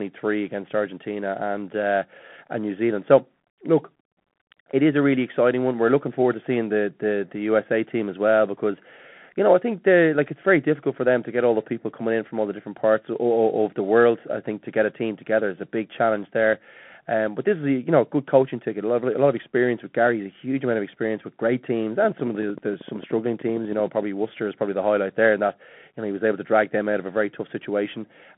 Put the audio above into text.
23 against Argentina and uh, and New Zealand. So look it is a really exciting one. We're looking forward to seeing the the, the USA team as well because you know, I think they like it's very difficult for them to get all the people coming in from all the different parts of, of, of the world. I think to get a team together is a big challenge there. Um, but this is a you know good coaching ticket. A lot of a lot of experience with Gary. He's a huge amount of experience with great teams and some of the, the some struggling teams. You know, probably Worcester is probably the highlight there, and that you know he was able to drag them out of a very tough situation.